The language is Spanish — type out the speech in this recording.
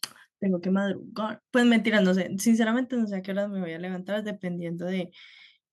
tengo que madrugar. Pues mentira, no sé, sinceramente no sé a qué horas me voy a levantar, dependiendo de